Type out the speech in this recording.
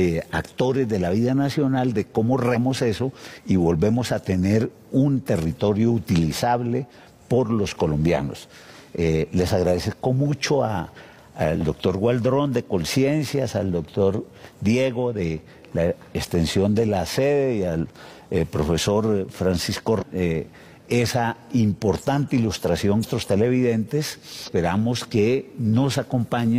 eh, actores de la vida nacional de cómo recuperamos eso y volvemos a tener un territorio utilizable por los colombianos. Eh, les agradezco mucho al doctor Gualdrón de Conciencias, al doctor Diego de la extensión de la sede y al eh, profesor Francisco eh, esa importante ilustración nuestros televidentes esperamos que nos acompañen